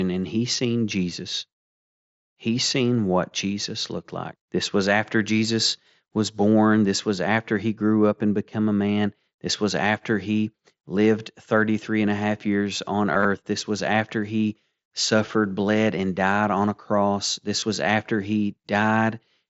and he seen Jesus. He seen what Jesus looked like. This was after Jesus was born. This was after he grew up and become a man. This was after he lived 33 and a half years on earth. This was after he suffered, bled, and died on a cross. This was after he died